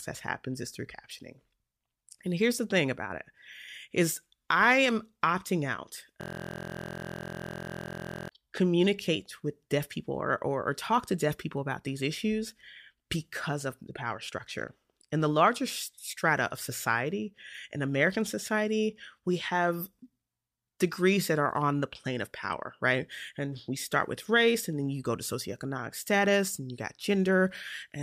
access happens is through captioning. And here's the thing about it is I am opting out communicate with deaf people or, or, or talk to deaf people about these issues because of the power structure. In the larger strata of society, in American society, we have degrees that are on the plane of power, right? And we start with race and then you go to socioeconomic status and you got gender